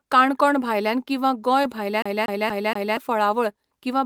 काणकोण भायल्यान किंवा गोंय भायल्यान फळावळ किंवा